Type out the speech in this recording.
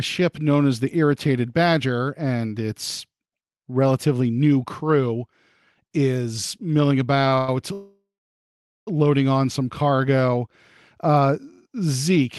ship known as the Irritated Badger and its relatively new crew is milling about, loading on some cargo. Uh, Zeke,